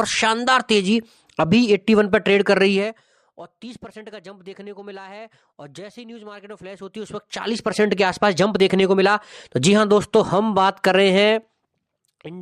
और शानदार तेज़ी अभी 81 पर ट्रेड कर रही है और 30 परसेंट का जंप देखने को मिला है और जैसे ही न्यूज़ मार्केट में फ्लैश होती है उस वक्त चालीस परसेंट के आसपास जंप देखने को मिला तो जी हाँ दोस्तों हम बात कर रहे हैं